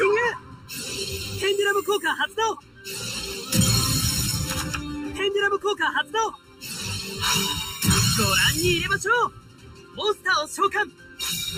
ィングペンデュラム効果発動ペンデュラム効果発動ご覧に入れましょうモンスターを召喚